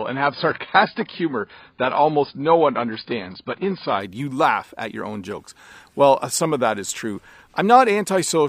and have sarcastic humor that almost no one understands, but inside you laugh at your own jokes. Well, uh, some of that is true. I'm not antisocial,